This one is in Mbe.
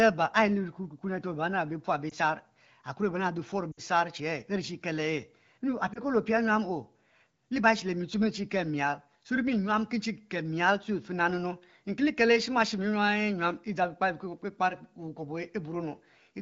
laba e eri kur ki biban enara bipual, bisar akure e biffuor o bisar che ye iri chi kel ehe apie kue le opia nyuam oh liba che mi ri chi kel mial so ri m nyuam ki nchi kel mial fena nu nu nke li ke eshima shem nyuam nyuam yuam idzang ikpora iburonu